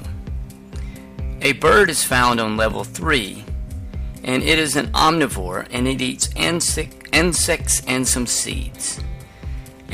A bird is found on level 3, and it is an omnivore and it eats insects and some seeds.